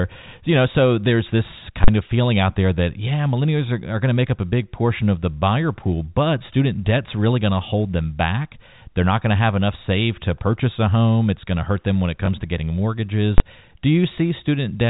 You know, so there's this kind of feeling out there that yeah, millennials are, are going to make up a big portion of the buyer pool, but student debt's really going to hold them back. They're not going to have enough saved to purchase a home. It's going to hurt them when it comes to getting mortgages. Do you see student